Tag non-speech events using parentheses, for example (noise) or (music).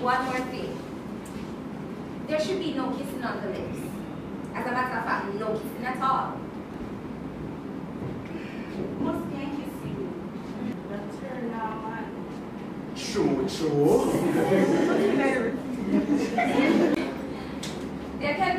one more thing. There should be no kissing on the lips. As a matter of fact, no kissing at all. Most can kiss you. But turn on. True, (laughs) true. (laughs) can